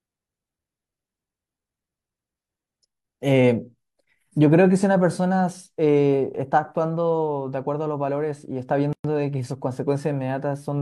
Eh, Yo creo que si una persona eh, está actuando de acuerdo a los valores y está viendo de que sus consecuencias inmediatas son